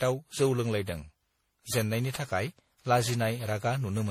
जौ लोंलायदों जेत्रायनि थाखाय लाजिनाय रागा नुनो